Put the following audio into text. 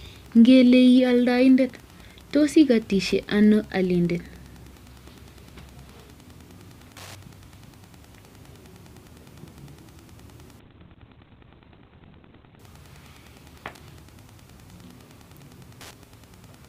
Ngele ii oldoindet, tos ikotitoi ano alindet?